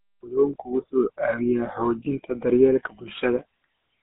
Kalluunku wuxuu caawiyaa xoojinta daryeelka bulshada.